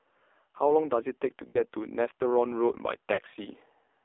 How Long Does IT Take to get to Netheravon Road By Taxi